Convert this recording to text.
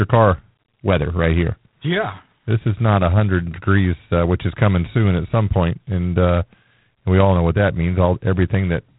your car weather right here. Yeah. This is not 100 degrees, uh, which is coming soon at some point, and uh, we all know what that means. All everything that